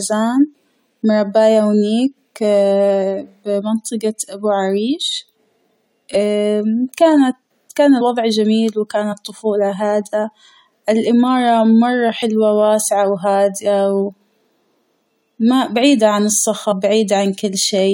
بجزان مربايا هونيك اا- بمنطقة أبو عريش ، اا م - كانت كان الوضع جميل وكانت طفولة هادئة ، الإمارة مرة حلوة واسعة وهادئة ، و ما - بعيدة عن الصخب بعيدة عن كل شى